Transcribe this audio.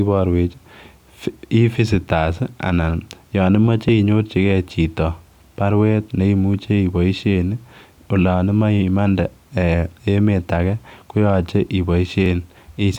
kokokiborwech eVisitors anan yan imoche inyorchigee chito baruet neimuche iboisien ih olan imoe imande emet age koyoche iboisien